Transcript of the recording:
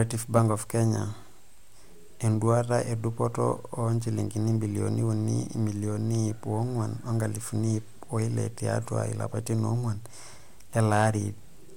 Bank of Kenya (Coop Bank) edounoto e dupoto o injilingini bilioni uni imilioni iip oonguan o nkalifuni iip oile tiatu ilapatin oonguan leleari